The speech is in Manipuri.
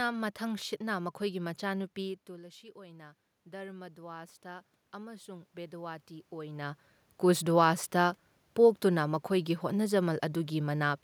ꯃꯊꯪꯁꯤꯠꯅ ꯃꯈꯣꯏꯒꯤ ꯃꯆꯥꯅꯨꯄꯤ ꯇꯨꯂꯁꯤ ꯑꯣꯏꯅ ꯙꯔꯃꯙ꯭ꯋꯖꯗ ꯑꯃꯁꯨꯡ ꯕꯦꯗꯋꯇꯤ ꯑꯣꯏꯅ ꯀꯨꯁꯙ꯭ꯋꯖꯗ ꯄꯣꯛꯇꯨꯅ ꯃꯈꯣꯏꯒꯤ ꯍꯣꯠꯅꯖꯃꯜ ꯑꯗꯨꯒꯤ ꯃꯅꯥ